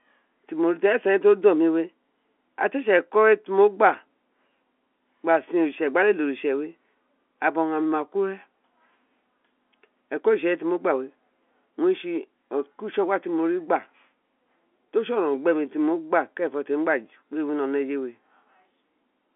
to ri esen ti o don mí m̃e ira ti éè tsi ekoviti mo bs lete gba gba sen oritse gos britse we ira bobo ogharanmr ma ku ven sko oritse timo tha we owun heittsi elko abs tro tse oronron gbema merenfo ti mo gba wi éyé we